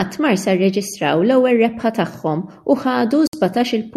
Marsa rreġistraw l-ewwel rebħa tagħhom u ħadu sbatax-il